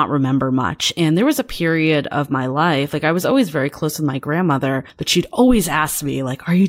remember much. And there was a period of my life, like I was always very close with my grandmother, but she'd always ask me, like, are you